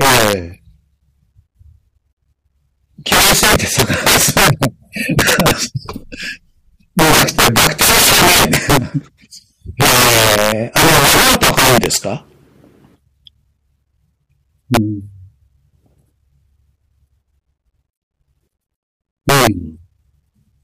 ええ綺麗すぎて魚が住めない。いなくて、バクテリアがないね。へえあの、山は高いんですかうん。うん。